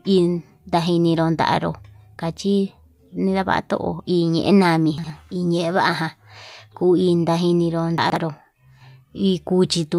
in ndajiniro tanró kachi nivatau iin nañia inevaján kuu in tajiniro ndaro ikuchi